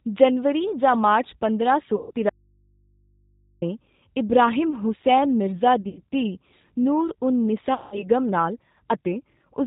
ਜਨਵਰੀ ਜਾਂ ਮਾਰਚ ਪੰਦਰਾਂ ਸੌ ਤਰਿਅਨਵੇਂ ਨੇ ਇਬਰਾਹਿਮ ਹੁਸੈਨ ਮਿਰਜ਼ਾ ਦੀ ਧੀ ਨੂਰ ਉਨ ਨਿਸਾ ਬੇਗਮ ਨਾਲ ਅਤੇ